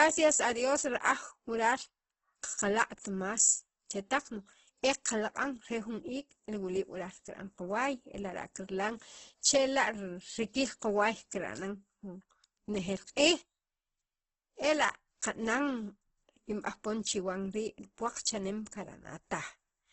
gracias a Dios ra'aj wural qaqalaq't más chetaq e qalaq'an re jun iik' li wiliib' wural kira'n qawaay e lara' kirilan chela' rikil qawaay kira'nan renejeel q'iij ela' qana'n kinb'aj poon chiwan rii' li puwaq chaneem rii' kirana'a taj